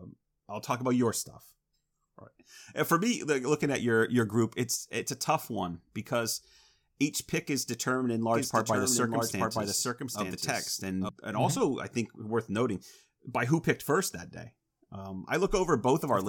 I'll talk about your stuff. All right. And for me, looking at your your group, it's it's a tough one because each pick is determined in large part by the circumstances of the text, and and mm-hmm. also I think worth noting by who picked first that day. Um, I look over both of our of